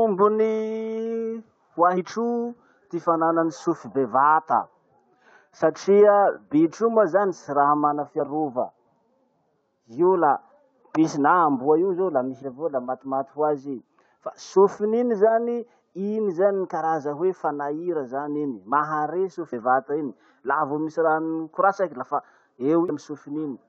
Tombony hoahy bitro io ty fananany sofy bevata satria bitro io moa zany tsy raha mana fiarova. Io la piso na amboa io zao la mihinan'anazy avao la matimaty hoazy i. Fa sofony iny zany, iny zany karaza hoe fanaira zany iny. Mahare sofony bevata iny. Laha vo misy raha mikoratsiky lafa eo amy sofony iny.